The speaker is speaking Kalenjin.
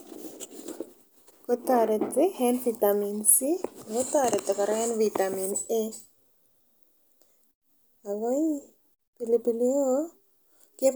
kotoreti en vitamin C ako toreti kora en vitamin A akoi pilipiki hoho